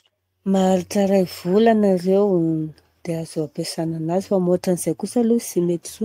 Maharitra iray volana reo, dia azo ampiasana anazy fa mihoatra an'izay kosa aloha tsy mety intsony